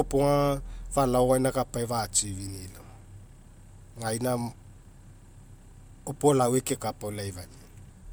kopoga falao gaina kapai'i achieve'nii laoma. Gaina opolauai keka puo pau laifani'i.